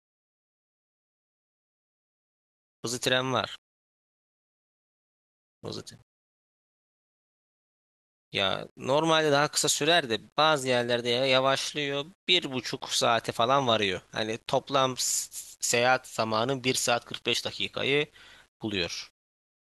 Hızlı tren var. Hızlı tren. Ya normalde daha kısa sürer de bazı yerlerde ya- yavaşlıyor. Bir buçuk saate falan varıyor. Hani toplam s- seyahat zamanı bir saat 45 dakikayı buluyor.